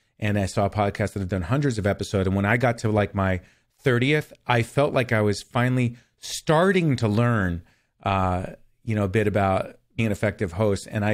And I saw podcasts that have done hundreds of episodes. And when I got to like my 30th, I felt like I was finally starting to learn, uh, you know, a bit about being an effective host. And